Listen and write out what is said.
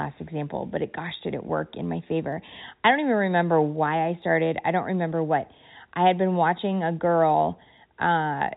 last example, but it gosh did it work in my favor. I don't even remember why I started. I don't remember what I had been watching a girl uh,